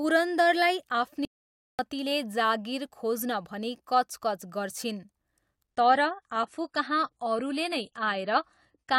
पुरन्दरलाई आफ्नी श्रीमतीले जागिर खोज्न भनी कचकच गर्छिन् तर आफूकहाँ अरूले नै आएर